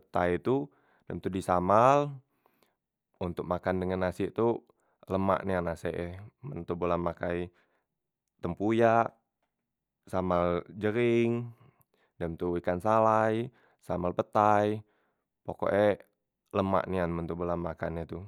petai tu, dem tu di samal ontok makan dengan nasi tu lemak nian asek e men toboh la makai tempoyak, samal jering, dem tu ikan salai, samal petai pokok e lemak nian men toboh la makan e tu.